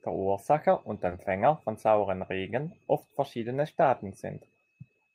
Verursacher und Empfänger von saurem Regen oft verschiedene Staaten sind.